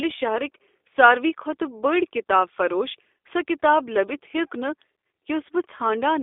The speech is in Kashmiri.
شہرٕکۍ ساروٕے کھۄتہٕ بوڑ کتاب فروشس سۄ کتاب لٔبِتھ ہیوک نہٕ یۄس بہٕ ژھانٛڈان